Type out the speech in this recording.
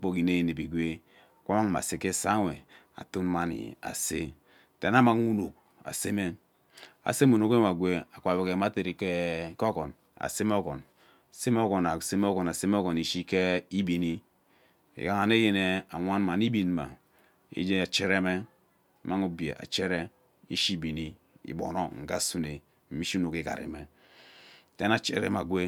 kpok igwee akwa ammang aton asege gee isewe aton mani ase then ammang unuk aseme aseme onuk nwe agwee akwa wege me adari gee ogon nwe aseme ogon aseme ogon aseme ogon toto ishike igbeni avami mme nne igbui mma ije chere me ammang obie achere ishi igbini igbono enge asume me ishi unok igarime them achere mme agwe